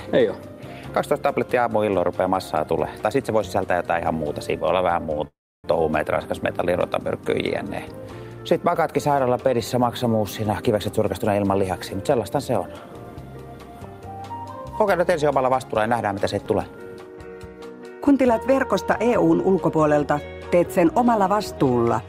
Ei ole. 12 tablettia aamu illoin rupeaa massaa tulee. Tai sitten se voisi sisältää jotain ihan muuta. Siinä voi olla vähän muuta, huumeet, raskas metalli, rotamyrkky, jne. Sitten makaatkin sairaalla pedissä maksamuussina, kivekset surkastuna ilman lihaksi, mutta sellaista se on. nyt ensin omalla vastuulla ja nähdään, mitä se tulee. Kun tilat verkosta EUn ulkopuolelta, teet sen omalla vastuulla.